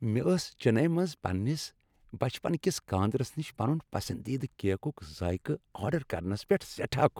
مےٚ ٲس چنئی منٛز پننس بچپنکِس کاندرِس نِش پنن پسندیدٕ کیکک ذائقہ آرڈر کرنس پیٹھ سیٹھاہ